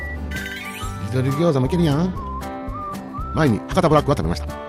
緑餃子もいけるやん前に博多ブラックは食べました今